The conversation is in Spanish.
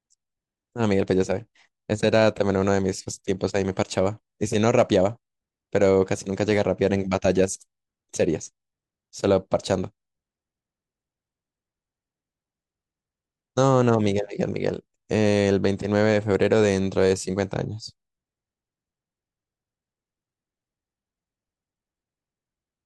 Ah, Miguel, pues ya sabe. Ese era también uno de mis tiempos, ahí me parchaba. Y si no, rapeaba. Pero casi nunca llegué a rapear en batallas serias, solo parchando. No, no, Miguel, Miguel, Miguel. El 29 de febrero de dentro de 50 años.